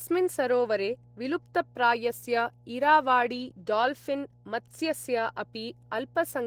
अस्मिन् सरोवरे, विलुप्तप्रायस्य इरावाडी डॉल्फिन् मत्स्यस्य अपि अल्पसङ्ख्या